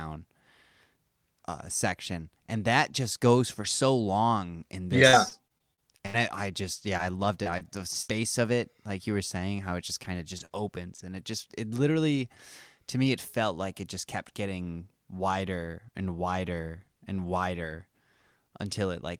down uh, section, and that just goes for so long in this. Yeah. And I, I just yeah I loved it. I, the space of it, like you were saying, how it just kind of just opens and it just it literally to me, it felt like it just kept getting wider and wider and wider until it like